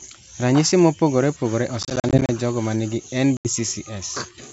Ranyisi mopogore opogore oselandi ne jogo manigi NBCCS